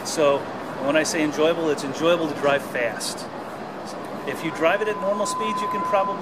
so when I say enjoyable, it's enjoyable to drive fast. If you drive it at normal speeds, you can probably